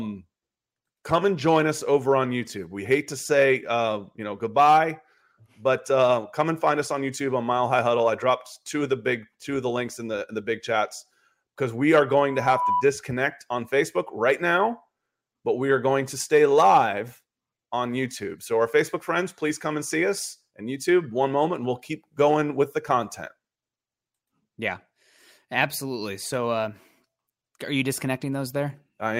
come and join us over on YouTube. We hate to say uh, you know goodbye, but uh, come and find us on YouTube on Mile High Huddle. I dropped two of the big two of the links in the in the big chats because we are going to have to disconnect on Facebook right now, but we are going to stay live on YouTube. So our Facebook friends, please come and see us and YouTube. One moment, and we'll keep going with the content. Yeah, absolutely. So, uh, are you disconnecting those there? I